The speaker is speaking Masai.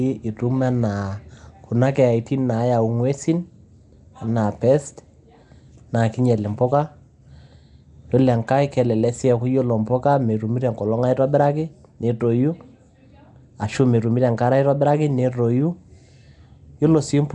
itum anaa kuna keyaitin nayau ngwesin anaa pest naa kinyial impuka. yiolo enkae kelelek si a ore impuka metumito enkolong aitobiraki tetoyu ashu metumito enkare aitobiraki netoyu. yiolo sii